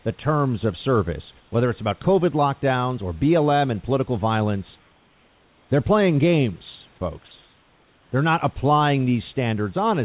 the terms of service, whether it's about COVID lockdowns or BLM and political violence. They're playing games, folks. They're not applying these standards